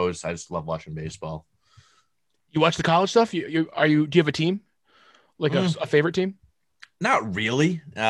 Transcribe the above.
I just love watching baseball. You watch the college stuff? You, you are you? Do you have a team? Like mm. a, mm-hmm. a favorite team? Not really.